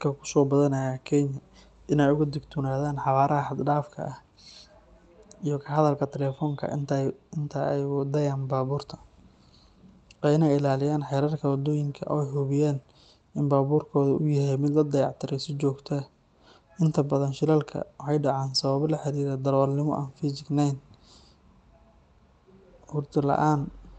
kusoo badanaya Kenya in ay aad uga digtoonaadaan xawaaraha xad-dhaafka ah iyo ka hadalka telefoonka inta ay wadayaan baabuurta. Waa in ay ilaaliyaan xeerarka waddooyinka oo ay hubiyaan in baabuurkoodu uu yahay mid la dayactiray si joogto ah. Inta badan shilalka waxay dhacaan sababo la xiriira darawalnimo aan feejignayn, hurdo la’aan,